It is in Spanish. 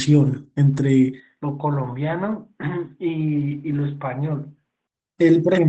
fusión entre lo colombiano y, y lo español. Él, por